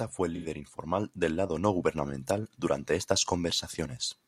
fue el líder informal del lado no gubernamental durante estas conversaciones.